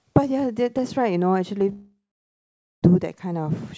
but ya that's that's right you know actually do that kind of